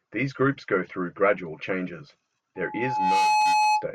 These groups go through gradual changes; there is no pupal stage.